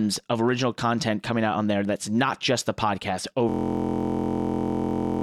of original content coming out on there that's not just the podcast over